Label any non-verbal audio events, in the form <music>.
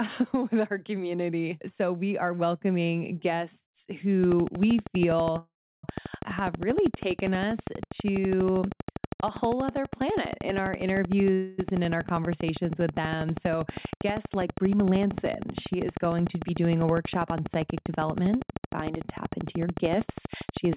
<laughs> with our community. So we are welcoming guests who we feel have really taken us to a whole other planet in our interviews and in our conversations with them. So, guests like Brie Melanson, she is going to be doing a workshop on psychic development, find and tap into your gifts. She is a teacher and